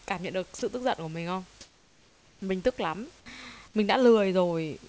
cảm nhận được sự tức giận của mình không mình tức lắm mình đã lười rồi